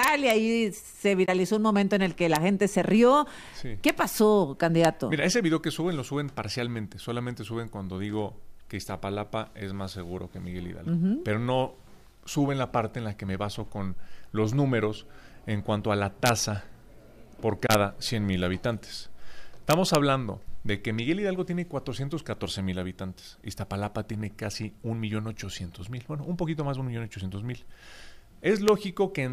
tal, y ahí se viralizó un momento en el que la gente se rió. ¿Qué pasó, candidato? Mira, ese video que suben lo suben parcialmente, solamente suben cuando digo que Iztapalapa es más seguro que Miguel Hidalgo. Pero no suben la parte en la que me baso con los números en cuanto a la tasa por cada 100.000 habitantes. Estamos hablando de que Miguel Hidalgo tiene 414 mil habitantes, Iztapalapa tiene casi 1.800.000, bueno, un poquito más de 1.800.000. Es lógico que